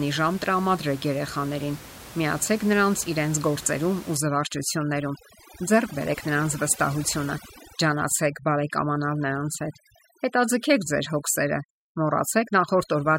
ժամ տրամադրեք երեխաներին։ Միացեք նրանց իրենց գործերում ու զվարճություններում։ Ձեռք բերեք նրանց վստահությունը։ Ճանաչեք բարեկամանալ նրանց հետ։ Հետաձգեք ձեր հոգսերը Մոռացեք նախորդ օրվա